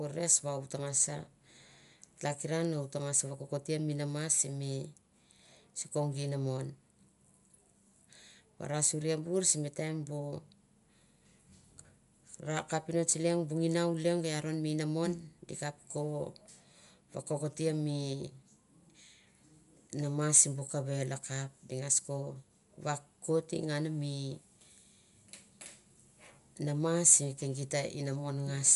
ko res va u ta ngas tlakiran u tagas vakokotia mi nama simi sikong inamon varasuria bur simi taim bu ra kapinots lengo bu nginau lengo i aron mi ina mon di kap ko vokokoria mi nama sibu kavelo kap di ngas ko vakori nganme nama sigeita inamon ngas